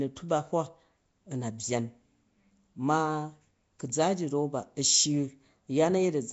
a tup a̱hwa a na byyan, me ku ʒa ji ran ba a shyi, ayaan ayet